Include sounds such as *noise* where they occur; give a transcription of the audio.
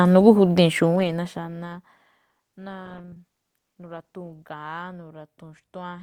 nugújudii̱n xúwíi̱n ná xanáá. *hesitation* nu̱ra̱tuu̱n ga̱á, nu̱ra̱tuu̱n xtuájen,